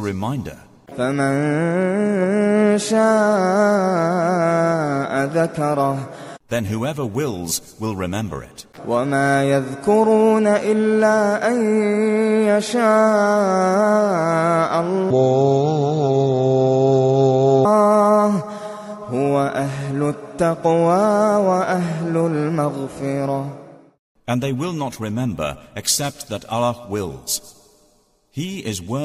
reminder. فمن شاء ذكره Then whoever wills will remember it. وما يذكرون إلا أن يشاء الله هو أهل التقوى وأهل المغفرة And they will not remember except that Allah wills. He is worthy